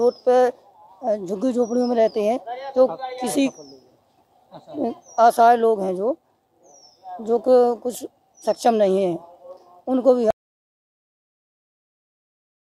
road पर झुग्गी झोपड़ियों में रहते हैं तो किसी आसार लोग हैं जो जो कुछ सक्षम नहीं है उनको भी